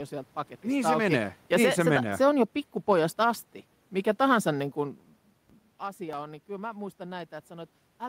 jo sieltä paketista Niin se auki. menee. Ja niin se, se, menee. Ta, se on jo pikkupojasta asti. Mikä tahansa niin kun asia on, niin kyllä mä muistan näitä, että sanoit, että